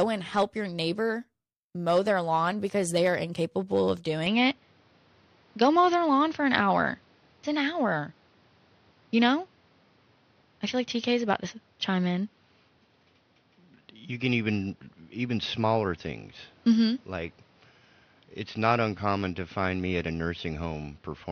and help your neighbor mow their lawn because they are incapable of doing it, go mow their lawn for an hour. It's an hour. You know? I feel like TK is about to chime in. You can even even smaller things. Mm-hmm. Like it's not uncommon to find me at a nursing home performing.